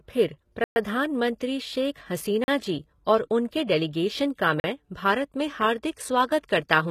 फिर प्रधानमंत्री शेख़ हसीना जी और उनके डेलीगेशन का मैं भारत में हार्दिक स्वागत करता